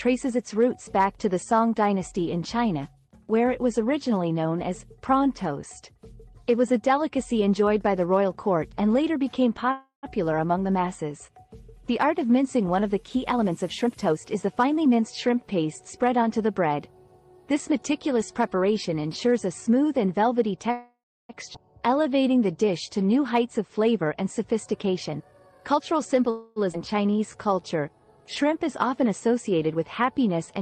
traces its roots back to the Song dynasty in China, where it was originally known as prawn toast. It was a delicacy enjoyed by the royal court and later became popular among the masses. The art of mincing one of the key elements of shrimp toast is the finely minced shrimp paste spread onto the bread. This meticulous preparation ensures a smooth and velvety texture, elevating the dish to new heights of flavor and sophistication. Cultural symbolism in Chinese culture Shrimp is often associated with happiness and